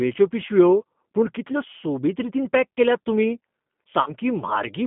पिशव्यो, पूण कितल्यो सोबीत रितीन पॅक केल्यात तुमी, सामकी म्हारगी